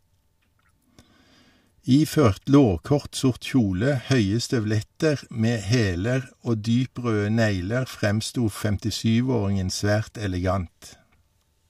Iført lårkort sort kjole, høye støvletter med hæler og dyprøde negler fremsto 57-åringen svært elegant.